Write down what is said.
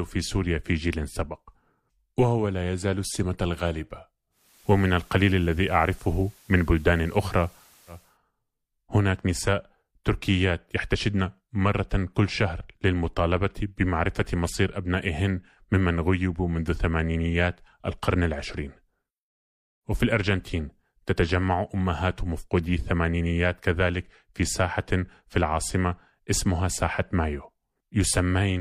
في سوريا في جيل سبق وهو لا يزال السمة الغالبة ومن القليل الذي أعرفه من بلدان أخرى هناك نساء تركيات يحتشدن مرة كل شهر للمطالبة بمعرفة مصير أبنائهن ممن غيبوا منذ ثمانينيات القرن العشرين وفي الأرجنتين تتجمع أمهات مفقودي الثمانينيات كذلك في ساحة في العاصمة اسمها ساحة مايو يسمين